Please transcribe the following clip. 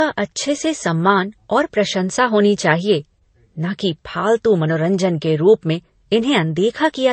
का अच्छे से सम्मान और प्रशंसा होनी चाहिए, ना कि फालतू मनोरंजन के रूप में इन्हें अनदेखी किया